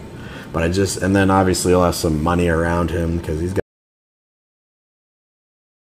But I just and then obviously I'll have some money around him because he's